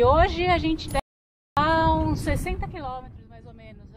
hoje a gente deve pedalar uns 60 quilômetros mais ou menos. A